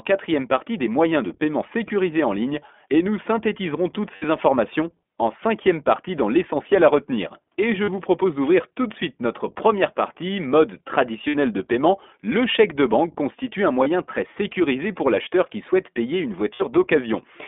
quatrième partie des moyens de paiement sécurisés en ligne et nous synthétiserons toutes ces informations en cinquième partie dans l'essentiel à retenir. Et je vous propose d'ouvrir tout de suite notre première partie, mode traditionnel de paiement. Le chèque de banque constitue un moyen très sécurisé pour l'acheteur qui souhaite payer une voiture d'occasion.